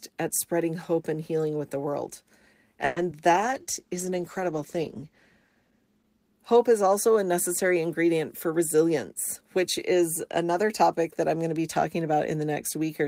at spreading hope and healing with the world. And that is an incredible thing. Hope is also a necessary ingredient for resilience, which is another topic that I'm going to be talking about in the next week or